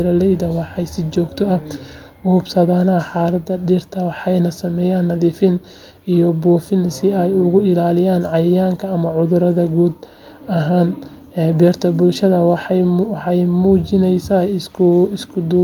beeralaydu waxay si joogto ah u hubsadaan xaaladda dhirta waxayna sameeyaan nadiifin iyo buufin si ay uga ilaaliyaan cayayaanka ama cudurrada guud ahaan beeraleyda bulshada waxay muujiyaan isku